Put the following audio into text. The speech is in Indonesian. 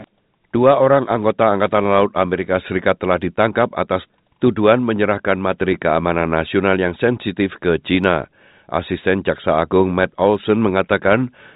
Dua orang anggota Angkatan Laut Amerika Serikat telah ditangkap atas tuduhan menyerahkan materi keamanan nasional yang sensitif ke China. Asisten Jaksa Agung Matt Olson mengatakan